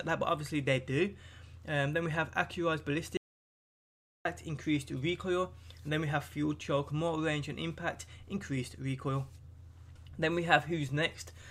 at that, but obviously they do. Um, then we have accurized ballistics, impact, increased recoil. And then we have full choke, more range and impact, increased recoil. Then we have who's next.